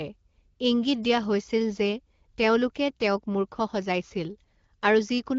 ইংগিত দিয়া হৈছিল যে তেওঁলোকে তেওঁক মুৰ্খ সজাইছিল আৰু যিকোনো